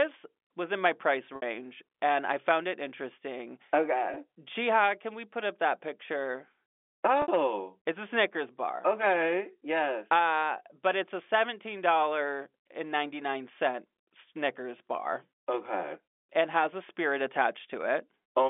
this was in my price range and I found it interesting. Okay. Jiha, can we put up that picture? Oh. It's a Snickers bar. Okay. Yes. Uh, but it's a $17.99 Snickers bar. Okay. And has a spirit attached to it. Oh